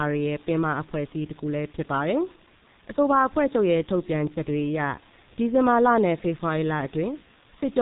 ရရဲ့ပင်မအဖွဲ့အစည်းတခုလည်းဖြစ်ပါတယ်။အဆိုပါအဖွဲ့ချုပ်ရဲ့ထုတ်ပြန်ချက်တွေအရဒီဇင်ဘာလနဲ့ဖေဖော်ဝါရီလအတွင်းစစ်ကြ